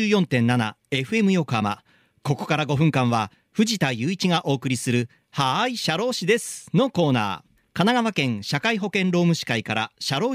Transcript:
84.7FM 横浜。ここから5分間は藤田祐一がお送りするはーい、社労士ですのコーナー。神奈川県社会保険労務士会から社労